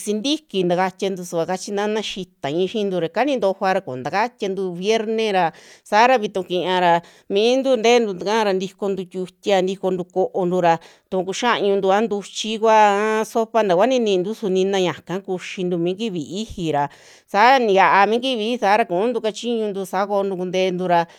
sintiki takatiantu suva kachi nanan xitai xiintu ra yaka nintoja ra koo takatiantu vieren ra saara vituu kiya ra mintu nteentu takara tikontu tiutia, tikontu ko'onu ra tu'u kuxiañuntu a ntuchi kua a sopa takua ninintu su nina yaka kuxintu mi kifi ixi ra tani yaa mi kifi ixi saara kuntu kachiñuntu saa koontu kuntentu ra